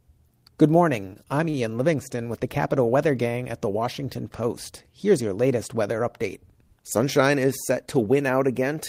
Good morning. I'm Ian Livingston with the Capital Weather Gang at the Washington Post. Here's your latest weather update. Sunshine is set to win out again